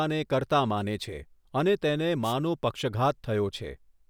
કર્તા માને છે, અને તેને માનો પક્ષઘાત થયો છે.